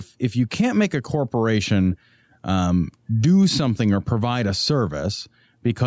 if if you can't make a corporation um, do something or provide a service because